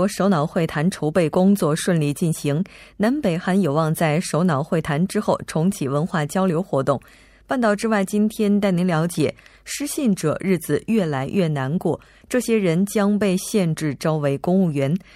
国首脑会谈筹备工作顺利进行，南北韩有望在首脑会谈之后重启文化交流活动。半岛之外，今天带您了解：失信者日子越来越难过，这些人将被限制招为公务员。